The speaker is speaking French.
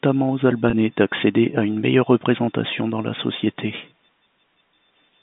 notamment aux Albanais d'accéder à une meilleure représentation dans la société.